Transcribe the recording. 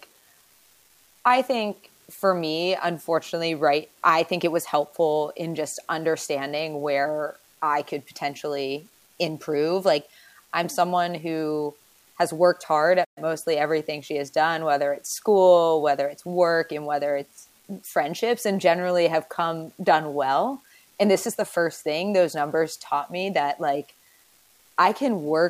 I think for me, unfortunately, right, I think it was helpful in just understanding where I could potentially improve. Like I'm mm. someone who has worked hard at mostly everything she has done, whether it's school, whether it's work, and whether it's friendships, and generally have come done well. And this is the first thing those numbers taught me that like I can work